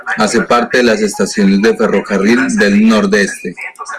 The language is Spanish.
hace parte de las estaciones de ferrocarril del Nordeste.